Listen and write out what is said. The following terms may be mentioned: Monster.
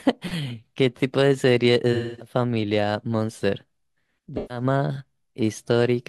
¿Qué tipo de serie es familia Monster? Drama, histórica,